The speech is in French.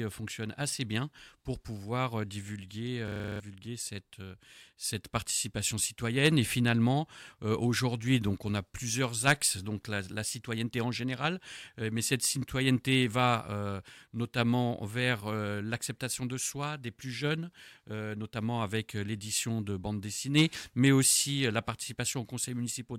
fonctionnent assez bien pour pouvoir divulguer, divulguer euh, cette, participation citoyenne. Et finalement, euh, aujourd'hui, donc on a plusieurs axes, donc la, la citoyenneté en général, euh, mais cette citoyenneté va notamment vers l'acceptation de soi des plus jeunes, notamment avec l'édition de bandes dessinées, mais aussi la participation aux conseils municipaux